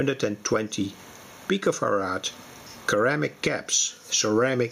220 picofarad ceramic caps, ceramic